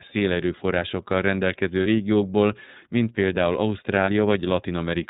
szélerőforrásokkal rendelkező régiókból, mint például Ausztrália vagy Latin Amerika,